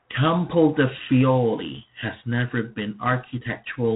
"Campo de' Fiori" has never been architecturally